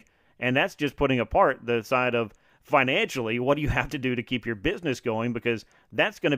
And that's just putting apart the side of financially, what do you have to do to keep your business going? Because that's going to